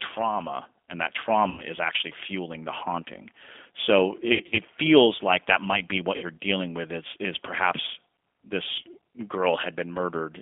trauma and that trauma is actually fueling the haunting. So it, it feels like that might be what you're dealing with is is perhaps this girl had been murdered